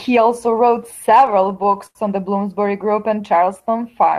He also wrote several books on the Bloomsbury Group and Charleston